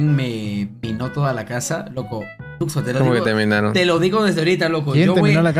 me minó toda la casa, loco. te lo ¿Cómo digo, minaron? Te lo digo desde ahorita, loco. ¿Quién yo la